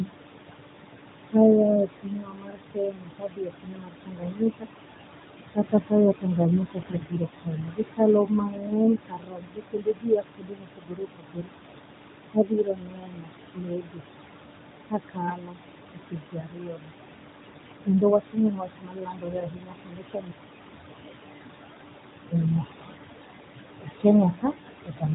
kayae pinywa mar Kenya kadhi e piny mar Tanganyika kata kaya Tanganyika kabiro Kenya. Gikalo mang'eny kar rombgi kendo ji a kuonde mopogore opogore kabiro neno le gi kakalo e pinje ariyogi. Kendo wachni en wach malandore ahinya kendo ose e Kenya ka kata